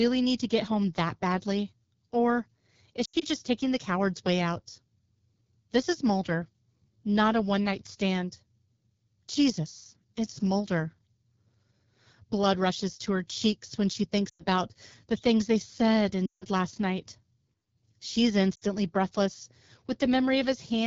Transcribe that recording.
really need to get home that badly? Or is she just taking the coward's way out? This is Mulder, not a one night stand. Jesus, it's Mulder. Blood rushes to her cheeks when she thinks about the things they said and last night. She's instantly breathless, with the memory of his